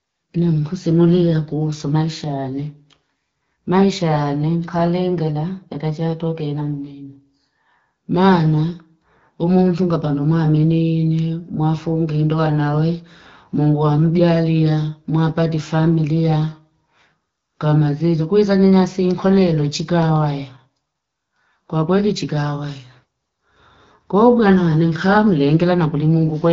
Ni mkusi muli ya kuhusu maisha ane. Maisha ane, kaa lengela, ya tajadoke ina mnina. Maana, umu mtunga pa numa amenine, mwafungi ndo anawe, mungu wambialia, mwapadi familia. Kwa maziru, kuhiza ninyasii nkolelo itikawaya. Kwa kweli itikawaya. Kwa ugu anahane khaa mlengela na kulimungu